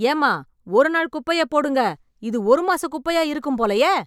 ஏம்மா ஒரு நாள் குப்பையப் போடுங்க. இது ஒரு மாச குப்பையா இருக்கும் போலயே.